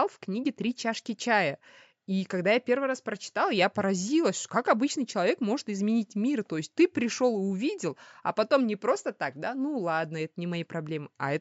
в книге «Три чашки чая». И когда я первый раз прочитала, я поразилась, как обычный человек может изменить мир. То есть ты пришел и увидел, а потом не просто так, да, ну ладно, это не мои проблемы, а